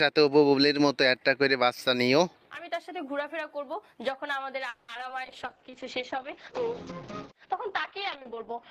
সাথে অপু বুবলির মতো একটা করে বাচ্চা নিও আমি তার সাথে ঘোরাফেরা করব যখন আমাদের আরামায় সবকিছু শেষ হবে তাকে আমি বলবো